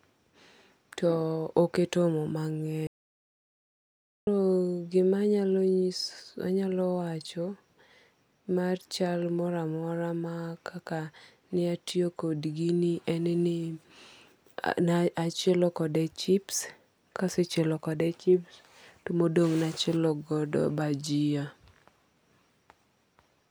to oketo mo mang'eny. Koro gima anyalo wacho mar chal moro amora kaka ne atiyo kod gini en ni ne achielo kode chips. Kase chielo kode chips to modong' ne achielo godo bajia.